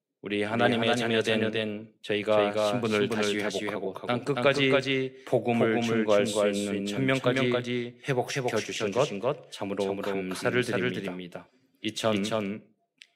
우리 하나님의 자녀된 저희가 신분을 다시 회복하고 땅 끝까지 복음을 증거할 수 있는 천명까지 회복시켜 주신 것 참으로 감사를 드립니다.